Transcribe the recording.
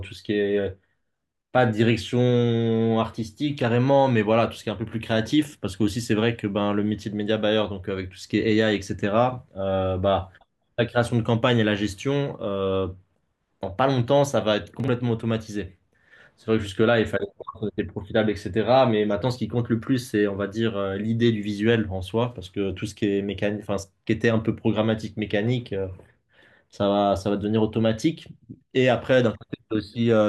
tout ce qui est euh, pas de direction artistique carrément, mais voilà, tout ce qui est un peu plus créatif. Parce que aussi, c'est vrai que ben, le métier de média buyer, donc avec tout ce qui est AI, etc., euh, bah, la création de campagne et la gestion, euh, en pas longtemps, ça va être complètement automatisé. C'est vrai que jusque-là, il fallait voir si c'était profitable, etc. Mais maintenant, ce qui compte le plus, c'est, on va dire, euh, l'idée du visuel en soi, parce que tout ce qui est mécanique, enfin, ce qui était un peu programmatique, mécanique, euh, ça va, ça va devenir automatique. Et après, d'un côté, c'est aussi, euh,